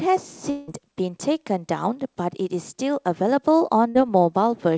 has since been taken down but it is still available on the mobile